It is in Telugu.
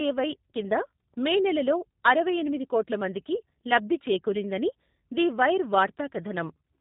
కింద మే నెలలో అరవైఎనిమిది కోట్ల మందికి లబ్ధి చేకూరిందని, ది వైర్ వార్తా కథనం